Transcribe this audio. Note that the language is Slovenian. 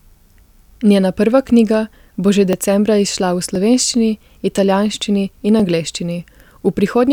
Njena prva knjiga bo že decembra izšla v slovenščini, italijanščini in angleščini, v prihodnje